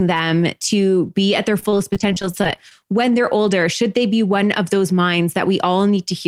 them to be at their fullest potential so that when they're older, should they be one of those minds that we all need to hear